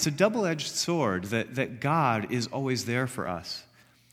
a double edged sword that, that God is always there for us.